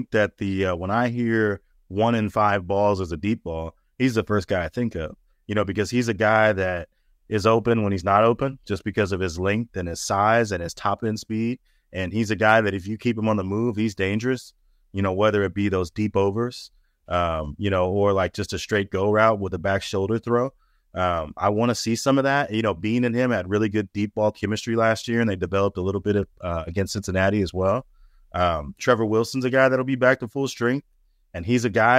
that the uh, when I hear one in five balls is a deep ball, he's the first guy I think of, you know, because he's a guy that is open when he's not open just because of his length and his size and his top end speed. And he's a guy that if you keep him on the move, he's dangerous, you know, whether it be those deep overs, um, you know, or like just a straight go route with a back shoulder throw. Um, I want to see some of that. You know, Bean and him had really good deep ball chemistry last year, and they developed a little bit of, uh, against Cincinnati as well. Um, Trevor Wilson's a guy that'll be back to full strength. And he's a guy